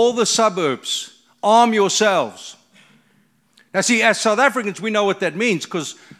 the suburbs arm yourselves. Now, see, as South Africans, we know what that means because